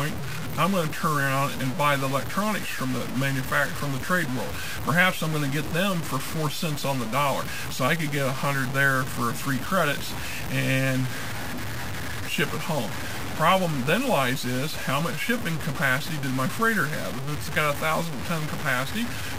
I'm going to turn around and buy the electronics from the manufacturer from the trade world. Perhaps I'm going to get them for four cents on the dollar. So I could get a hundred there for three credits and ship it home. Problem then lies is how much shipping capacity did my freighter have? If it's got a thousand ton capacity,